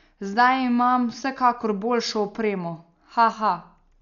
Zdaj imam vsekakor boljšo opremo, haha !